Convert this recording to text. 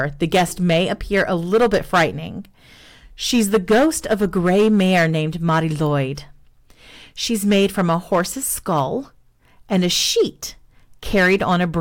her, the guest may appear a little bit frightening. She's the ghost of a gray mare named Mari Lwyd. She's made from a horse's skull and a sheet carried on a